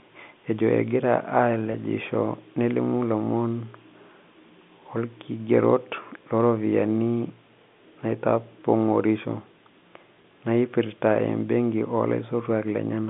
ejo egiraa aalejisho nelimu lomon o olkigereto looropiyiani naitapongorisho naipirita e benki olaisotuak lenyanak.